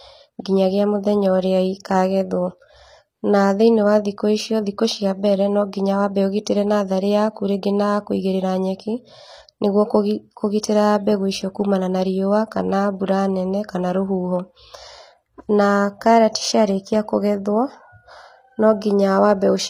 nginyagia mũthenya ũrĩa ikagethwo. Na thĩiniĩ wa thikũ icio, thikũ cia mbere nonginya wambe ũgitĩre natharĩ yaku rĩngĩ na kũigĩrĩra nyeki nĩguo kũgi, kũgitĩra mbegũ icio kumana na riũwa, kana mbura nene kana rũhuho. Na karati ciarĩkia kũgethwo, no nginya wambe